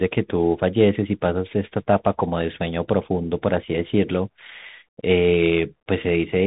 de que tú falleces y pasas esta etapa como de sueño profundo, por así decirlo, eh, pues se dice